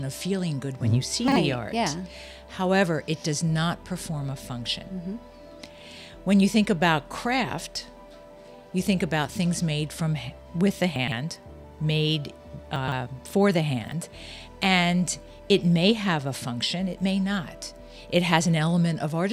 of feeling good when you mm-hmm. see right, the art. Yeah. However, it does not perform a function. Mm-hmm. When you think about craft, you think about things made from with the hand, made uh, for the hand, and it may have a function, it may not. It has an element of